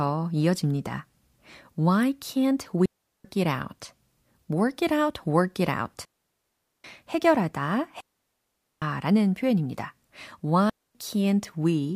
이어집니다. Why can't we work it out? work it out, work it out 해결하다, 내다 라는 표현입니다. Why can't we